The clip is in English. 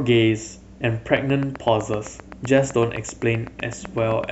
gaze and pregnant pauses just don't explain as well